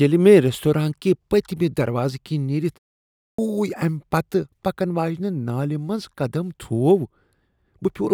ییٚلہ مےٚ ریستوران کہ پٔتۍمہ دروازٕ کنۍ نیرتھ سیوٚدُے امہ پتہٕ پکن واجنہ نالہ منٛز قدم تھوو، بہ پھیورس